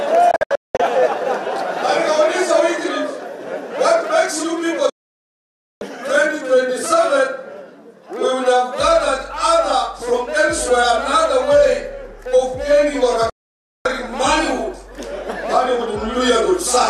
na nikauliza Wycliffe, what makes you people Endeni wanakikweri manu bali mnunulie ndo sasa.